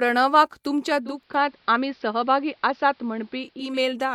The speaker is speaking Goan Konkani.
प्रणवाक तुमच्या दुखांत आमी सहभागी आसात म्हणपी ईमेल धाड